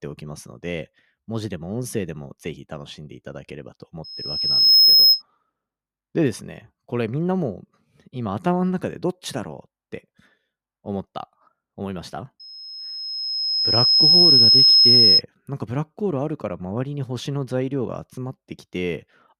ておきますので、文字でも音声でもぜひ楽しんでいただければと思ってるわけなんですけど。でですね、これみんなもう今頭の中でどっちだろうって思った、思いましたブラックホールができて、なんかブラックホールあるから周りに星の材料が集まってきて、